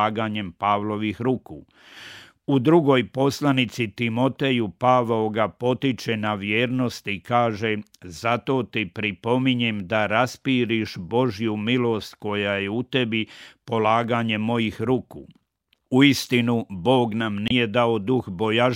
polaganjem Pavlovih ruku. U drugoj poslanici Timoteju Pavao ga potiče na vjernost i kaže zato ti pripominjem da raspiriš Božju milost koja je u tebi polaganje mojih ruku. U istinu, Bog nam nije dao duh